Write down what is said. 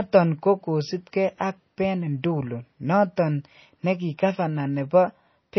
Noton ko kosipke ag Ben Ndulu noton negi gavana nepo